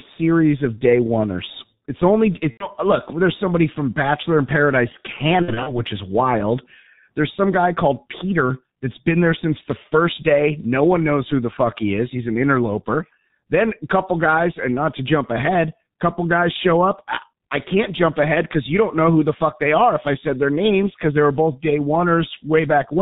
series of day oneers. It's only it's look. There's somebody from Bachelor in Paradise Canada, which is wild. There's some guy called Peter that's been there since the first day. No one knows who the fuck he is. He's an interloper. Then a couple guys, and not to jump ahead, couple guys show up. I, I can't jump ahead because you don't know who the fuck they are if I said their names because they were both day oneers way back